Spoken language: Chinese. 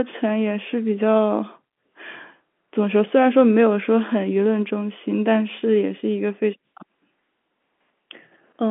圈也是比较怎么说，虽然说没有说很舆论中心，但是也是一个非常